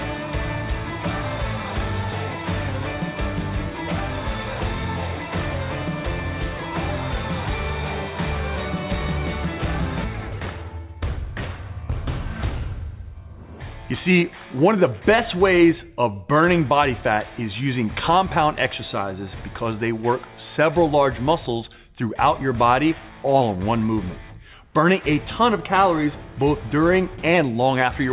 You see, one of the best ways of burning body fat is using compound exercises because they work several large muscles throughout your body all in one movement, burning a ton of calories both during and long after your